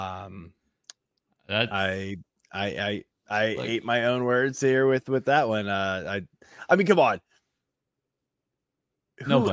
Um, That's... I I I I like, ate my own words here with with that one. Uh, I I mean, come on. Who nobody